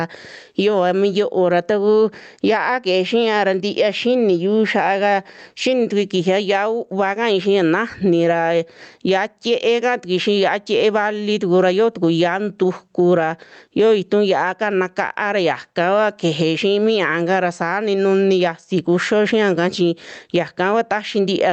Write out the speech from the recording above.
yiova mi yo'o ra takuu yia'a keje xiya ra ntiya xiniyu xiaka, kini tukui kijiya yia'a uuva kai xia najani ra, yia'a tie kaatukui xii yia'a tiee vali tuku ra, yio tuku yia'a ntukura xio itu yia'a kana kaara yaka kua keje xii mi ñiaa kara, saa ni nuni yiasi kuxio xii yaka chi, yaka kua taxi ntiia